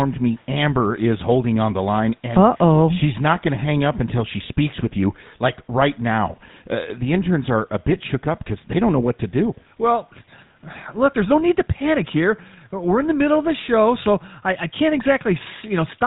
me Amber is holding on the line, and Uh-oh. she's not going to hang up until she speaks with you, like right now. Uh, the interns are a bit shook up because they don't know what to do. Well, look, there's no need to panic here. We're in the middle of the show, so I, I can't exactly you know stop